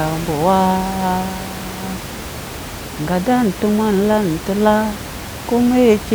mbɛ wa gada tumuani la nu tu la, ko mɛ jɛ,